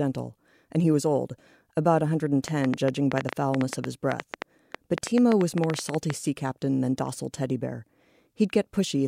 gentle, and he was old, about 110, judging by the foulness of his breath. But Timo was more salty sea captain than docile teddy bear. He'd get pushy